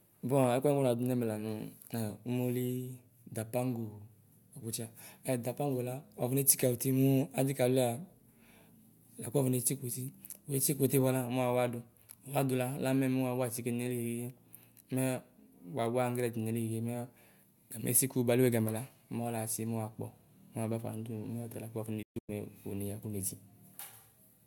Bua ɛkuɛ afɔnadu nɛmɛ la nu''hm''umoli dapaŋgo, ɔkutsɛ. Ɛ dapaŋgoe la wuafone tsikɔuti muu adi kaluiaa laku wufonetsikuti. wuetsikuti buala mɛ wuawadu. wuawadula lamɛ mɛ wuawatikedu nayili ɣeɣe, mɛ wuawa aŋgrɛ du nayiliɣeɣe mɛ gamesi ku baliwe gamɛla, mɛwualaatsi mɛ wuakpo mɛ wuabafa nudunu mɛ ɔtalaku wuafɔneʒu mɛ wuafɔneyɔ kumedʒi.